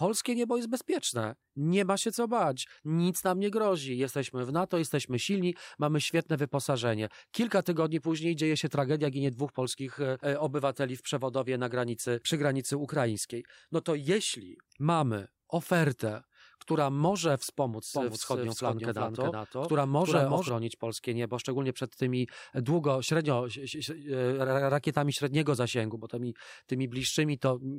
Polskie niebo jest bezpieczne. Nie ma się co bać. Nic nam nie grozi. Jesteśmy w NATO, jesteśmy silni, mamy świetne wyposażenie. Kilka tygodni później dzieje się tragedia, ginie dwóch polskich e, e, obywateli w przewodowie na granicy, przy granicy ukraińskiej. No to jeśli mamy ofertę która może wspomóc e, wschodnią flankę NATO, która może ochronić polskie niebo, szczególnie przed tymi długo, średnio, e, rakietami średniego zasięgu, bo tymi, tymi bliższymi to